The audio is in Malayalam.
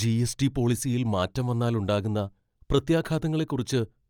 ജി. എസ്. റ്റി. പോളിസിയിൽ മാറ്റം വന്നാൽ ഉണ്ടാകുന്ന പ്രത്യാഘാതങ്ങളെക്കുറിച്ച്